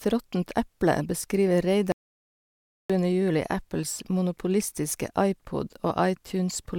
råttent eple" beskriver Reidar 7. juli Apples monopolistiske iPod- og iTunes-politikk.